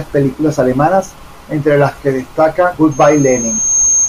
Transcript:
películas alemanas, entre las que destaca "Good Bye, Lenin!